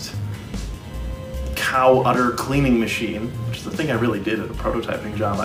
cow udder cleaning machine, which is the thing I really did at a prototyping job I